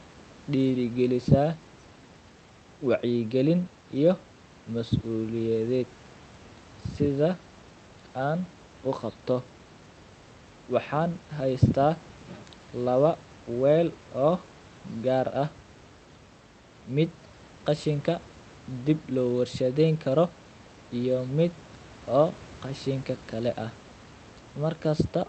dira galisa wacyi galin iyo mas uliyaded sitha an u qabto waxan haysta lawa weel oo gar miid qashinka dib lawar shaden kalo midka kale ah mar kasta